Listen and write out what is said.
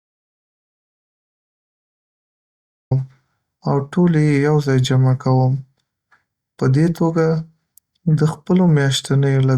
او ټولې یې یو ځای جمع کوم. په دې توګه، د خپلو میاشتنیو